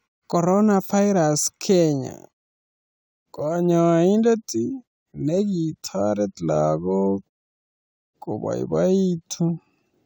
Coronavirus Kenya: Konyoindet nekitoret lagok kiboiboitu